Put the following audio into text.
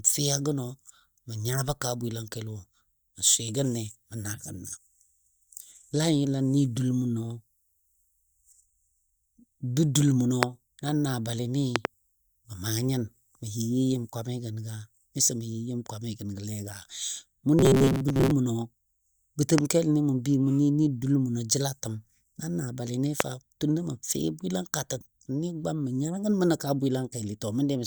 fɨ a gənɔ mə nyabɔ kaa bwɨlangkel wo, mə swɨ gən ne mə naa gən naa. Lan yəlan nɨ dul mʊnɔ, bə dul mʊnɔ nan naa balɨ nɨ, mə maa nyin? Mə yɨyɨ yɨm kwamigən ka? Miso mə yɨ yɨm kwamigən gəle ka? Mʊ nɨ nɨ dul mʊnɔ bətəm kelni mʊ bəi mʊ nɨ nɨ dul mʊnɔ jəlatəm nan naa balɨ ni tunda mə fɨ bwɨlang katɔ tə nɨ gwam mə nya, gən bə nə kaa bwɨlang keli, to məndi mə